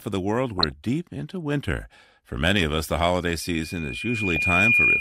of the world, we're deep into winter. For many of us, the holiday season is usually time for